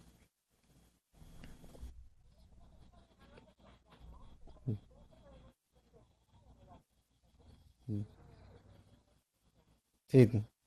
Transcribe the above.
Sí,